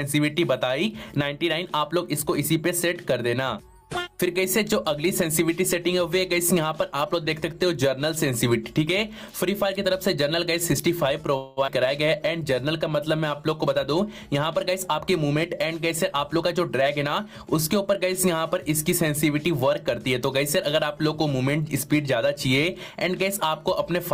sensitivity बताई 99 आप लोग इसको इसी पे सेट कर देना फिर कैसे जो अगली सेंसिविटी सेटिंग है वे गैस यहाँ पर आप लोग देख सकते हो जर्नल सेंसिविटी ठीक है फ्री फायर की तरफ से जर्नल गैस 65 प्रोवाइड कराया गया है एंड जर्नल का मतलब मैं आप लोग को बता दूं यहाँ पर गैस आपके मूवमेंट एंड गैस आप लोग का जो ड्रैग है ना उसके ऊपर गैस यहाँ पर इसकी सेंसिविटी वर्क करती है तो गैस अगर आप लोग को मूवमेंट स्पीड ज़्यादा चाहिए एंड गैस आपको अपने